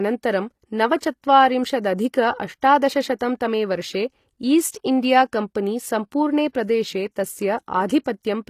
अनन्तरं नवचत्वारिंशदधिक अष्टादशशतं तमे वर्षे ईस्ट् इण्डिया कम्पनी सम्पूर्णे प्रदेशे तस्य आधिपत्यं